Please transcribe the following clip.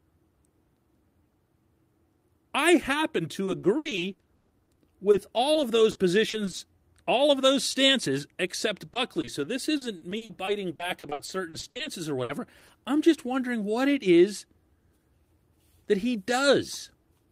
I happen to agree with all of those positions all of those stances except Buckley. So this isn't me biting back about certain stances or whatever. I'm just wondering what it is that he does.